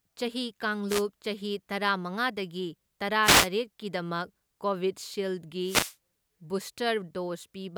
ꯆꯍꯤ ꯀꯥꯡꯂꯨꯞ ꯆꯍꯤ ꯇꯔꯥꯃꯉꯥꯗꯒꯤ ꯇꯔꯥꯇꯔꯦꯠꯀꯤꯗꯃꯛ ꯀꯣꯕꯤꯠꯁꯤꯜꯗꯒꯤ ꯕꯨꯁꯇꯔ ꯗꯣꯁ ꯄꯤꯕ